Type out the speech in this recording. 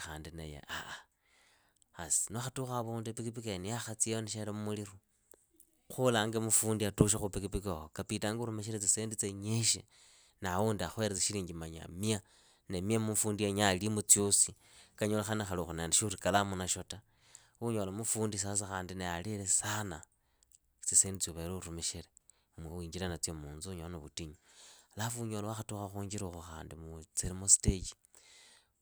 khani nate ah. Waakhatukha avundu ipikipikieyo nishere mmuliru. khuulange mufundi atukhe khuupikipikiokho kapitanga urumikhile tsisendi tsinyishi, na awundi akhuhele tsishilinji manya mia, na mia mufundi yenyaa aliimu tsiosi, kanyolekhana khali ulikhu na shuurikalamu nashio ta. Uunyola mufundi sasa naye alile sana tsisendi tsia uvele urumikhile wiinjire natsio munzu uunyola ni vutinyu. Alafu unyola wakhatuka khuunjiraukhu musteji,